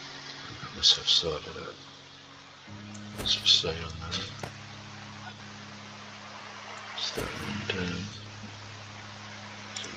side of that. Let's just say on that. Start maintain. So